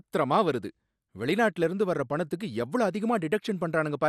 ஆத்திரமா வருது, வெளிநாட்டுல இருந்து வர்ற பணத்துக்கு எவ்ளோ அதிகமா டிடக்ஷன் பண்றானுங்க பாரு!